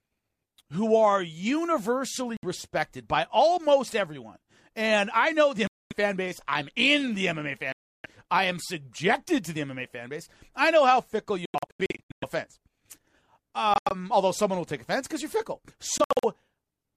who are universally respected by almost everyone, and I know the fan base. I'm in the MMA fan I am subjected to the MMA fan base. I know how fickle you all can be. No offense. Um, although someone will take offense because you're fickle. So,